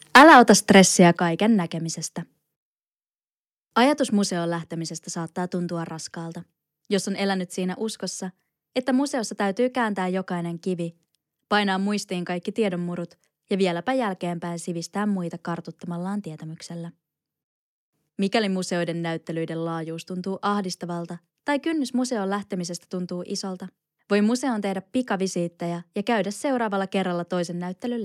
Älä ota stressiä kaiken näkemisestä. Ajatus museon lähtemisestä saattaa tuntua raskaalta, jos on elänyt siinä uskossa – että museossa täytyy kääntää jokainen kivi, painaa muistiin kaikki tiedonmurut ja vieläpä jälkeenpäin sivistää muita kartuttamallaan tietämyksellä. Mikäli museoiden näyttelyiden laajuus tuntuu ahdistavalta tai kynnys museon lähtemisestä tuntuu isolta, voi museon tehdä pikavisiittejä ja käydä seuraavalla kerralla toisen näyttelyn